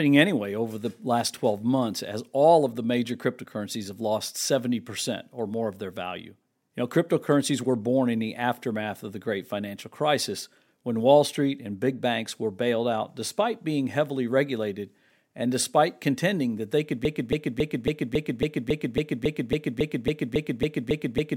anyway over the last 12 months as all of the major cryptocurrencies have lost 70% or more of their value. You know, cryptocurrencies were born in the aftermath of the great financial crisis when Wall Street and big banks were bailed out despite being heavily regulated and despite contending that they could be